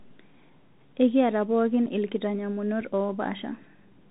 Ekiata pookin ilkitanyamunot oopaasha